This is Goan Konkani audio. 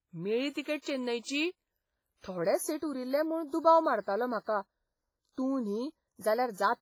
मेळ्ळी तिकेट चेन्नयची? थोडेच सीट उरिल्ले म्हूण दुबाव मारतालो म्हाका. तूं न्ही जाल्यार जाता